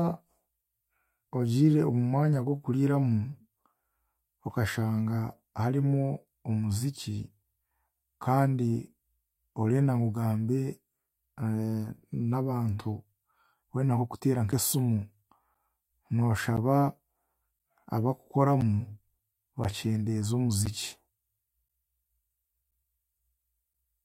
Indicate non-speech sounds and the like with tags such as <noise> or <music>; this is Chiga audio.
ogiire omu mwanya gw'okuriiramu, okashanga harimu omuziki, kandi orenda ngu ogambe <hesitation> n'abantu, orenda nk'okuteera nk'esimu, nooshaba abakukoramu, bakyendeeze omuziki.